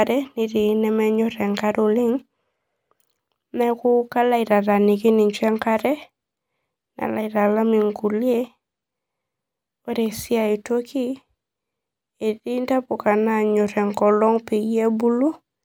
netii nemenyor enkare neaku kalo aotataniki enkare nalobaitalam nkulie ore si aitoki etii ntapuka nanyor enkolong pebuku